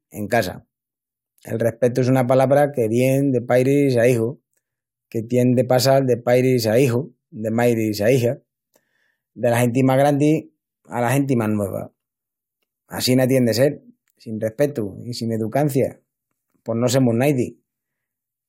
en casa. El respetu es una palabra que vien de pairis a ijus, que tien de passal de pairis a ijus, de mairis a ijas, dela genti más grandi ala genti más nueva. Assina tien de sel, sin respetu i sin educancia pos no semus naidi.